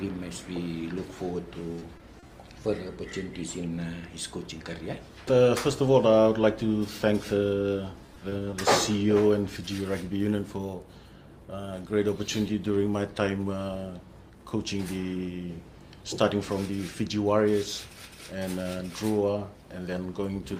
him as we look forward to further opportunities in uh, his coaching career? Uh, first of all, I would like to thank the, the, the CEO and Fiji Rugby Union for a uh, great opportunity during my time coaching the starting from the Fiji Warriors and uh, Drua, and then going to